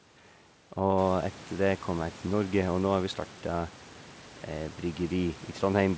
Og etter det kom jeg til Norge, og nå har vi starta bryggeri i Trondheim